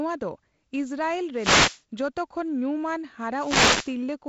ᱱᱚᱣᱟ ᱫᱚ ᱤᱥᱨᱟᱭᱮᱞ ᱨᱮᱱᱟᱜ ᱡᱚᱛᱚᱠᱷᱚᱱ ᱧᱩᱢᱟᱱ ᱦᱟᱨᱟ ᱩᱢᱮᱨ ᱛᱤᱨᱞᱟᱹ